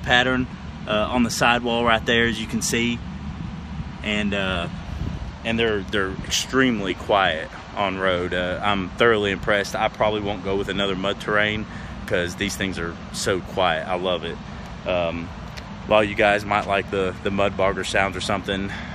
pattern uh, on the sidewall right there, as you can see. And uh, and they're they're extremely quiet on road. Uh, I'm thoroughly impressed. I probably won't go with another mud terrain because these things are so quiet. I love it. Um, you guys might like the, the mud bogger sounds or something.